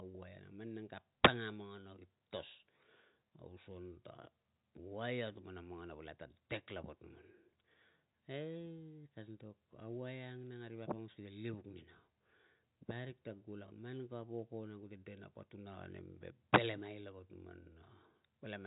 i waia nang! Man nang ka apanga na mangana kitos, a oson ta waia tuman na mangana vala tadek lava tuman. Ei ta antok! A waia ang nang a ri vap aungos te livuk nina, parik ta gulang! Man ka voko, kute de ni patuna nem vebelemai lava tuman na vala